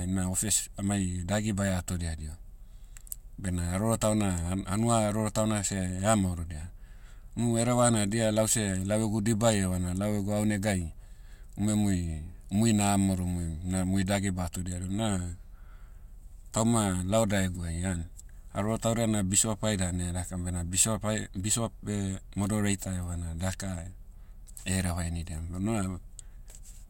emai ofes amai dagi baia atodia diho. Bena haroro tauna, ha- hanua haororo tauna seh hamaorodia, unu hereva na dia lau seh lau egu dibai evana lau egu aonegai, umuiemui, umui na'hamaoromuim, na mui dagi ba'hatodia do na, tauma lau daeguai an. Haroro taudia na bishop'ai dan dakam bena bishop'ai- bishop beh moderator evana daka, hereva henidiam.